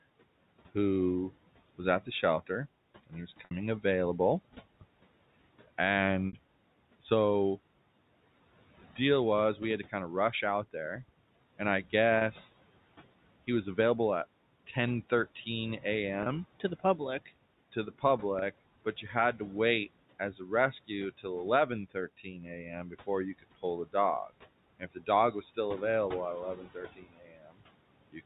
Who was at the shelter and he was coming available. And so the deal was we had to kind of rush out there, and I guess he was available at 10:13 a.m. to the public. To the public, but you had to wait as a rescue till 11:13 a.m. before you could pull the dog. And if the dog was still available at 11:13 a.m., you